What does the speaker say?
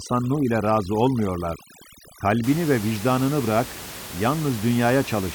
tasannu ile razı olmuyorlar. Kalbini ve vicdanını bırak, yalnız dünyaya çalış